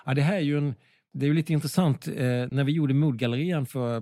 Ja, det här är ju en det är ju lite intressant. Eh, när vi gjorde Moodgallerian, för,